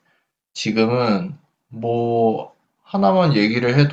지금은 뭐 하나만 얘기를 해도